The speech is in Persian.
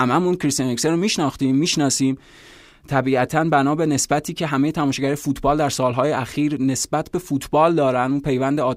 هممون کریستین اریکسن رو میشناختیم میشناسیم طبیعتا بنا به نسبتی که همه تماشاگر فوتبال در سالهای اخیر نسبت به فوتبال دارن اون پیوند